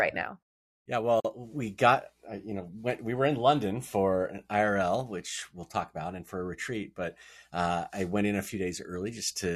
right now? Yeah, well, we got uh, you know went, we were in London for an IRL, which we'll talk about, and for a retreat. But uh, I went in a few days early just to